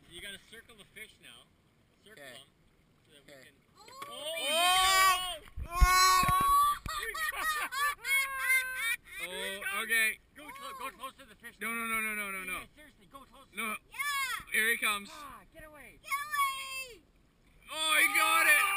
the, you gotta circle the fish now. Circle okay. them. So that okay. we can... Oh! oh! oh! Oh! oh okay. Go, oh. go close to the fish. No, no, no, no, no, no, no. Yeah, seriously, go close. No. Yeah. Here he comes. Ah, get away. Get away. Oh, he got it.